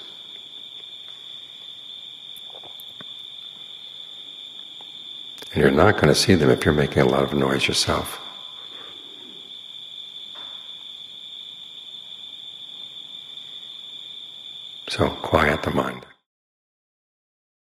And you're not going to see them if you're making a lot of noise yourself. So quiet the mind